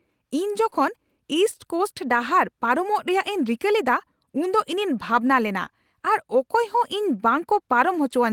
ᱤᱧ ᱡᱚᱠᱷᱚᱱ East Coast ᱰᱟᱦᱟᱨ ᱯᱟᱨᱚᱢᱚᱜ ᱨᱮᱭᱟᱜ ᱤᱧ ᱨᱤᱠᱟᱹ ᱞᱮᱫᱟ ᱩᱱᱫᱚ ᱤᱧᱤᱧ ᱵᱷᱟᱵᱽᱱᱟ ᱞᱮᱱᱟ ᱟᱨ ᱚᱠᱚᱭ ᱦᱚᱸ ᱤᱧ ᱵᱟᱝᱠᱚ ᱯᱟᱨᱚᱢ ᱦᱚᱪᱚᱣᱟᱹᱧ